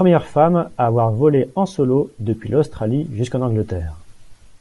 première femme à avoir volé en solo depuis l'Australie jusqu'en Angleterre.